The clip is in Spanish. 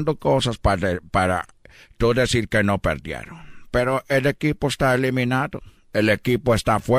cosas para, para tú decir que no perdieron. Pero el equipo está eliminado. El equipo está